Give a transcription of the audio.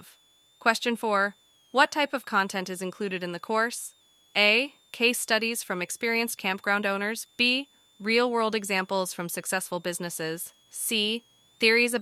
Question 4. What type of content is included in the course? A. Case studies from experienced campground owners. B. Real world examples from successful businesses. C. Theories